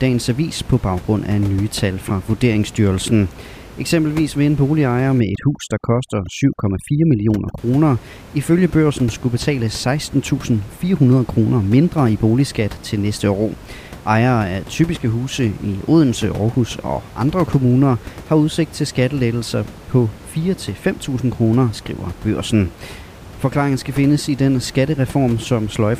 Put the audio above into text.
dagens avis på baggrund af nye tal fra Vurderingsstyrelsen. Eksempelvis vil en boligejer med et hus, der koster 7,4 millioner kroner, ifølge børsen skulle betale 16.400 kroner mindre i boligskat til næste år. Ejere af typiske huse i Odense, Aarhus og andre kommuner har udsigt til skattelettelser på 4-5.000 kroner, skriver børsen. Forklaringen skal findes i den skattereform, som sløjfer